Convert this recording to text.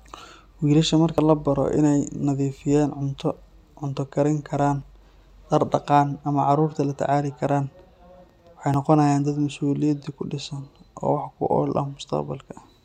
Wiilasha marka la baro in ay nadiifiyaan, cunto karin karaan, dhar dhaqaan ama caruurta la tacaali karaan, waxay noqonayaan dad masuuliyadi ku dhisan oo wax ku ool ah mustaqbalka.